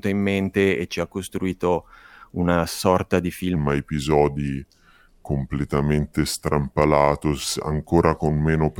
in mente e ci ha costruito una sorta di film a episodi completamente strampalato, ancora con meno